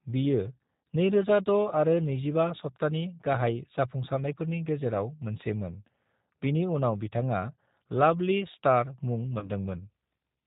बियो 2006 आरो 25 हाप्तानि गाहाय जाफुंसारनायफोरनि गेजेराव मोनसेमोन, बिनि उनाव बिथांआ "लवली स्टार" मुं मोनदोंमोन।